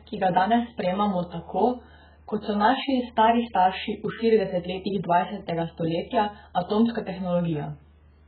ki ga danes sprejemamo tako, kot so naši stari starši v štiridesetih letih dvajsetega stoletja atomsko tehnologijo.